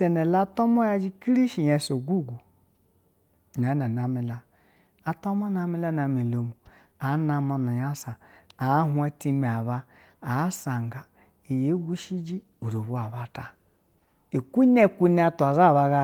na la kiri atwa mwa yaji la shi iyense ugu gu ina na name la, atwa mwo la na meolom a name nu iyense a hwan itime aba a sanga iyi ɛ gushiji uro vwo aba ta kuna kuna atwa za ba